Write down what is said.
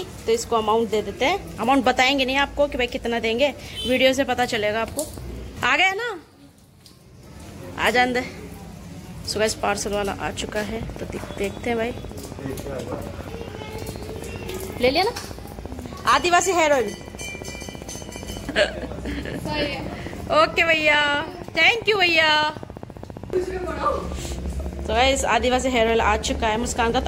तो इसको अमाउंट दे देते हैं अमाउंट बताएंगे नहीं आपको कि भाई कितना देंगे वीडियो से पता चलेगा आपको आ गया ना आ जान दे सुबह इस पार्सल वाला आ चुका है तो देखते हैं भाई ले लिया ना आदिवासी हेरोइन ओके भैया थैंक यू भैया तो गाइस आदिवासी हेयर ऑयल आ चुका है मुस्कान का तो